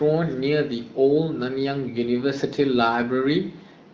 near the Old Nanyang University Library